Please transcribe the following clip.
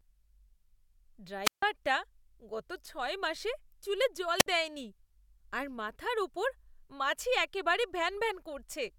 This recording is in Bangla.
ড্রাইভারটা গত ছয় মাস চুলে জল দেয়নি আর মাথার ওপর মাছি একেবেরে ভ্যানভ্যান করছে।